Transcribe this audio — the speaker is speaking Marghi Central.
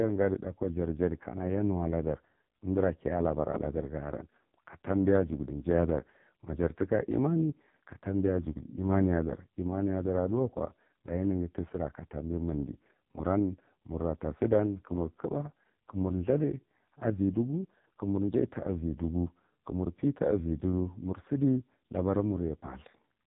gadi th’a ko jar jadi kana yanu aladar umdira kiyanu aladar ga aran ka tambiya jukkdi jayya dar majar tika imane katambiya jukdi imaneya dar imaneya, dara duwako nege tisira ka tambi nirdi, muran murata sidi ka mur kuba ka mir thyádi avidugu ka mur jay ta, avidugu, ka mur peta avidugu, mur sidi labara murye parthúr.